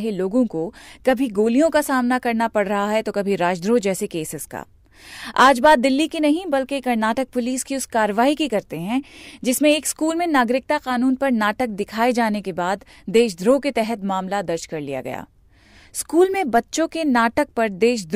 लोगों को कभी गोलियों का सामना करना पड़ रहा है तो कभी राजद्रोह जैसे केसेस का आज बात दिल्ली की नहीं बल्कि कर्नाटक पुलिस की उस कार्रवाई की करते हैं जिसमें एक स्कूल में नागरिकता कानून पर नाटक दिखाए जाने के बाद देशद्रोह के तहत मामला दर्ज कर लिया गया स्कूल में बच्चों के नाटक पर देशद्रोह